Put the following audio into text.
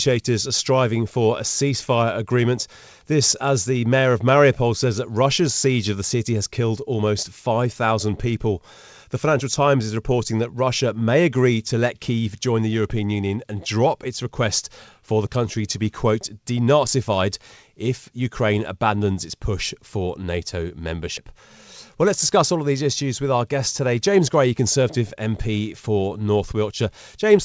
negotiators are striving for a ceasefire agreement. This, as the mayor of Mariupol says that Russia's siege of the city has killed almost 5,000 people. The Financial Times is reporting that Russia may agree to let Kyiv join the European Union and drop its request for the country to be, quote, denazified if Ukraine abandons its push for NATO membership. Well, let's discuss all of these issues with our guest today, James Gray, Conservative MP for North Wiltshire. James,